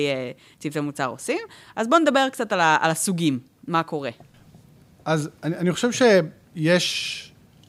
צוותי מוצר עושים. אז בואו נדבר קצת על, הסוגים, מה קורה. אז אני, אני חושב שיש...